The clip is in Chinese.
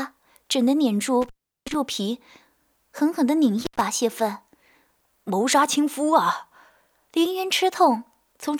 只能捻住肉皮，狠狠地拧把泄愤。谋杀亲夫啊！凌云吃痛。从